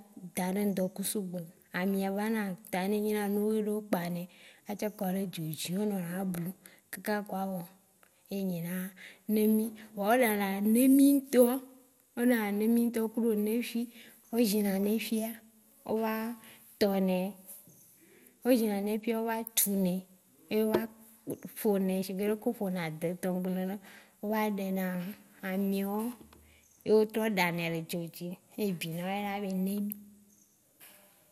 daɖe ŋdɔkusu ƒe. Amia va na ta nye na enue ɖo kpanɛ a tsɔ kɔɖe dzo dzi, onɔna eblu kaka kpɔa evɔ eyne na nɛ mí. Vɔa o ɖana nɛ mí ŋtɔ. o ɖana nɛ mí ŋtɔ kuɖo nɛ ƒui. O zina nɛƒuia, o va tɔnɛ, o zina nɛƒuia o va tsu nɛ, ye o va ƒonɛ shigbe leke o ƒo nɛ adetɔ̃gble ne. O va ɖe na ami wã e o trɔ ɖanɛ le dzo dzi e o yɔna be nɛ mí.